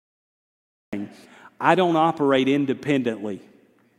saying, I don't operate independently.